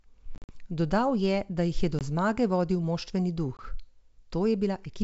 Dodal je, da jih je do zmage vodil moštveni duh: "To je bila